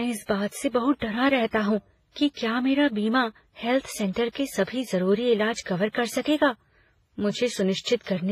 इस बात से बहुत डरा रहता हूँ कि क्या मेरा बीमा हेल्थ सेंटर के सभी जरूरी इलाज कवर कर सकेगा। मुझे सुनिश्चित करने